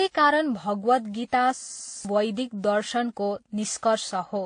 कारण भगवत गीता वैदिक दर्शणको निस्कर्ष हो।